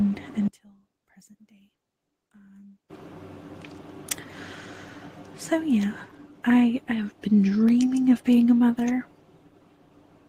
until present day. Um, so, yeah, I, I've been dreaming of being a mother